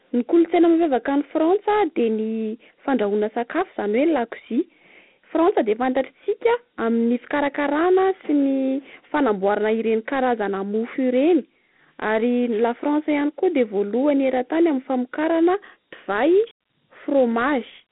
Ny kolontsaina mampiavaka an'i Frantsa dia ny fandrahoana sakafo, izany hoe ny lakozia. Frantsa de fantatritsika amin'ny fikarakarana sy ny fanamboarana ireny karazana mofo ireny. Ary ny- i la Frantsa ihany koa de voalohany erantany amin'ny famokarana divay, fromage.